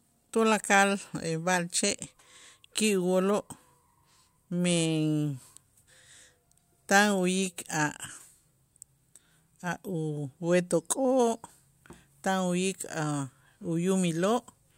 Tulakal b'a'alche' ki' wooloo' men tan uyik a'-a' uwet'okoo' tan uyik a' uyumiloo'